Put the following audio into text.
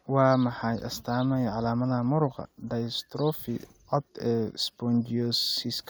Waa maxay astamaha iyo calaamadaha muruqa dystrophy cad ee Spongiosiska?